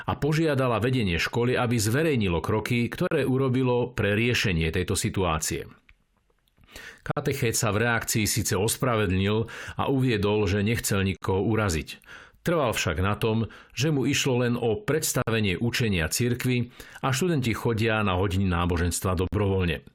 a požiadala vedenie školy, aby zverejnilo kroky, ktoré urobilo pre riešenie tejto situácie. Katechet sa v reakcii síce ospravedlnil a uviedol, že nechcel nikoho uraziť. Trval však na tom, že mu išlo len o predstavenie učenia cirkvy a študenti chodia na hodiny náboženstva dobrovoľne.